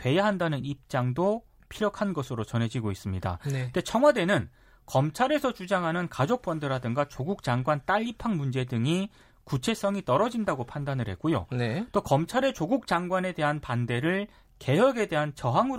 한다는 입장도 피력한 것으로 전해지고 있습니다. 네. 근데 청와대는 검찰에서 주장하는 가족 펀드라든가 조국 장관 딸 입학 문제 등이 구체성이 떨어진다고 판단을 했고요. 네. 또 검찰의 조국 장관에 대한 반대를 개혁에 대한 저항으로